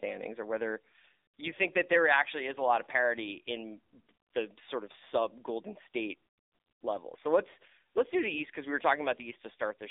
standings or whether you think that there actually is a lot of parity in the sort of sub Golden State level. So let's let's do the East because we were talking about the East to start the